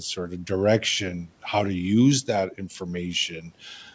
or the direction how to use that information,